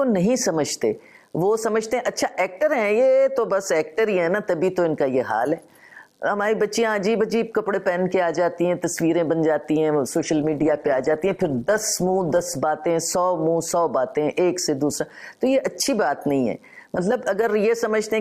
नहीं समझते वो समझते हैं अच्छा एक्टर हैं ये तो बस एक्टर ही है ना तभी तो इनका ये हाल है हमारी बच्चियाँ अजीब अजीब कपड़े पहन के आ जाती हैं तस्वीरें बन जाती हैं सोशल मीडिया पे आ जाती हैं फिर दस मुंह दस बातें सौ मुंह सौ बातें एक से दूसरा तो ये अच्छी बात नहीं है मतलब अगर ये समझते हैं